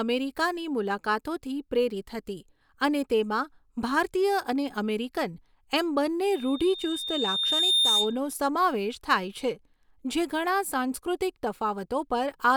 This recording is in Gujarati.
અમેરિકાની મુલાકાતોથી પ્રેરિત હતી અને તેમાં ભારતીય અને અમેરિકન, એમ બંને રૂઢિચુસ્ત લાક્ષણિકતાઓનો સમાવેશ થાય છે, જે ઘણા સાંસ્કૃતિક તફાવતો પર